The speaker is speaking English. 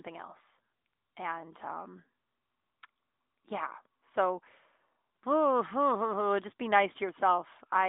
something else. And um, yeah, so just be nice to yourself. I